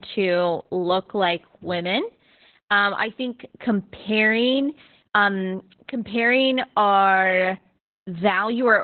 to look like women. Um, I think comparing um, comparing our value or,